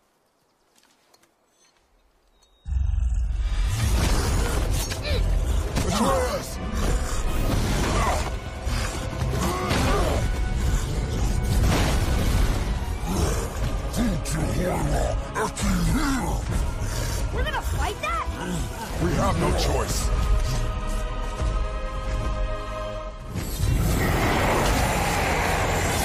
fucking hell! We're gonna fight that? We have no choice.